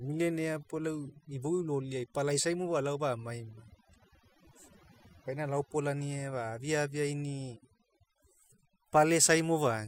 nullionaive puo ifou lofiai nio palaisai mo falao famai moia. Kapaina laoplania aga fafia afeaini'i palace ai mo fagu